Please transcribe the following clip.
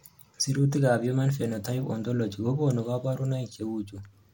Sirutikab Human Phenotype Ontology kokonu koborunoik cheuchu.